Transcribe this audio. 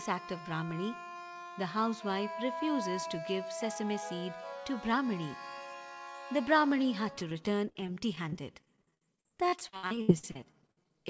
act of Brahmani, the housewife refuses to give sesame seed to Brahmani. The Brahmani had to return empty handed. That's why it is said